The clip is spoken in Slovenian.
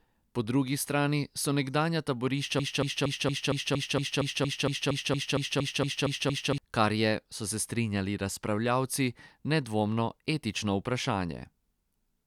Po drugi strani so nekdanja taborišča kar je, so se strinjali razpravljavci, nedvomno etično vprašanje.